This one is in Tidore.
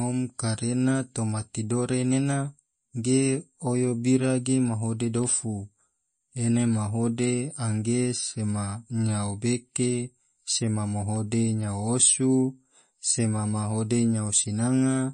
Ngom kare na toma tidore nena ge oyo bira ge mahode dofu ene ma hode angge sema nyao beke, sema mahode nyao osu, sema mahode nyao sinanga,